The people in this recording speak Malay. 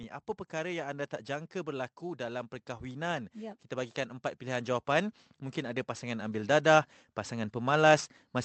apa perkara yang anda tak jangka berlaku dalam perkahwinan yep. kita bagikan empat pilihan jawapan mungkin ada pasangan ambil dadah pasangan pemalas masih